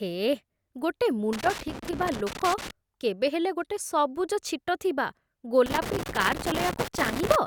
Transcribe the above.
ଗୋଟେ ମୁଣ୍ଡ ଠିକ୍ ଥିବା ଲୋକ କେବେ ହେଲେ ଗୋଟେ ସବୁଜ ଛିଟ ଥିବା ଗୋଲାପି କାର୍ ଚଲେଇବାକୁ ଚାହିଁବ!